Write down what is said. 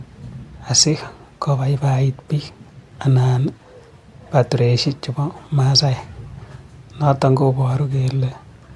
asikobaibait biik anan dressit neboo masaek, noton koboru kelee